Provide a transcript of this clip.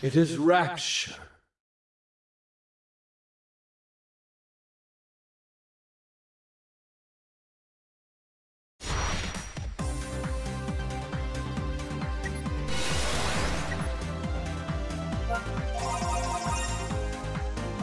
It is rapture.